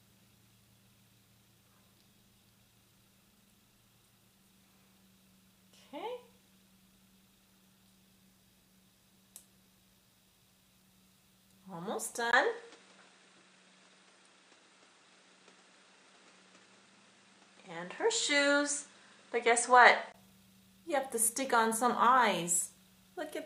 Okay. Almost done. And her shoes. But guess what? You have to stick on some eyes. Look at